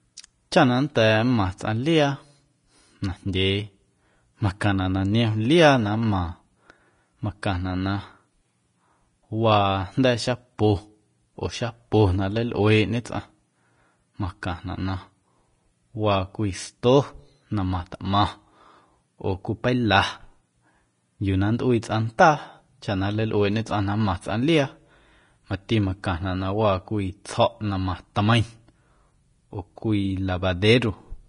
Chaꞌ na nnda̱a̱ na nmaⁿ tsꞌaⁿ liaa najndyee macaⁿnaꞌ na niom liaa na nmaaⁿ, macaⁿnaꞌ na waa jnda̱a̱ xapo oo xapo na nleilꞌueeꞌñe tsꞌaⁿ macaⁿnaꞌ na waa cwii sto na matmaⁿ oo cwii peila yuu na nntꞌuii tsꞌaⁿ ndaa chaꞌ na nleilꞌueeꞌñe tsꞌaⁿ na nmaⁿ tsꞌaⁿ liaa mati macaⁿnaꞌ na waa cwii tsjo̱ꞌ na matꞌmeiⁿ oo cwii lavadero